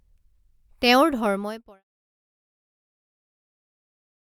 তেওঁৰ ধৰ্মই পৰাধীন দেশকেইখনত আলোড়নৰ সৃষ্টি কৰিলে